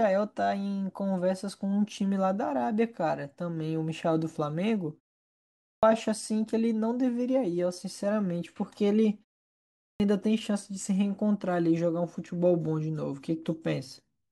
tá em conversas com um time lá da Arábia, cara. Também o Michael do Flamengo. acho assim que ele não deveria ir, eu sinceramente, porque ele, ainda tem chance de se reencontrar ali e jogar um futebol bom de novo. O que que tu pensa?